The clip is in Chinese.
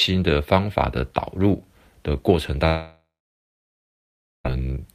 新的方法的导入的过程当们